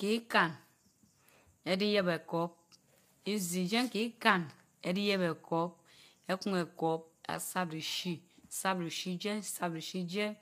Kii kan, ejii yeb ekorb ekun ekorb esarb rishii, sarb rishii jen, sarb rishii rijen